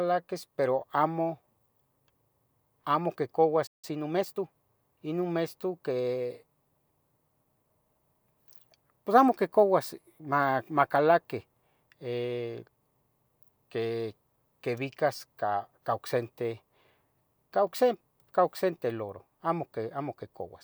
calaquis pero amo quicouas ino mestu, ino mestu que, pues amo quicouas ma, macalaqui, eh, que, quiebicas ca, ca ocsente, ca ocse ca ocsente loro, amo, amo quicouas